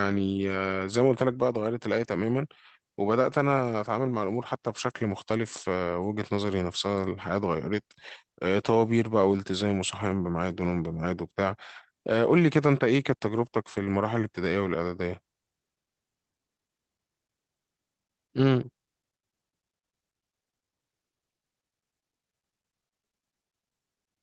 يعني آه، زي ما قلت لك بقى اتغيرت الآية تماما وبدأت أنا أتعامل مع الأمور حتى بشكل مختلف آه، وجهة نظري نفسها الحياة اتغيرت آه، طوابير بقى والتزام وصحيان بميعاد ونوم بميعاد وبتاع آه، قول لي كده أنت إيه كانت تجربتك في المراحل الابتدائية والإعدادية؟